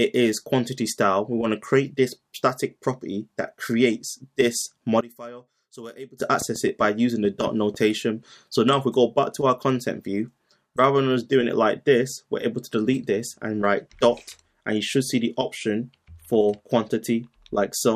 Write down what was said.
it is quantity style, we want to create this static property that creates this modifier. So we're able to access it by using the dot notation. So now if we go back to our content view, rather than us doing it like this, we're able to delete this and write dot, and you should see the option for quantity like so.